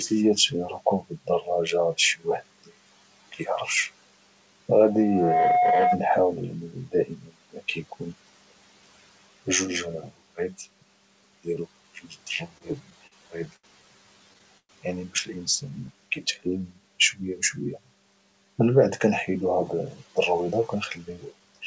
كيفيه ركوب الدراجه لشي واحد اللي ما كايعرفش غادي غادي نحاول يعني دائما كايكونوا جوج الروايض غنحاول نديروا جوج د الرويضه اللور يعني باش الانسان كيتعلم شويه بشويه من بعد كنحيدوا هذه الرويضه وكانخليوا واحد